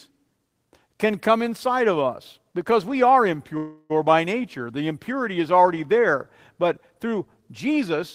can come inside of us because we are impure by nature. The impurity is already there. But through Jesus,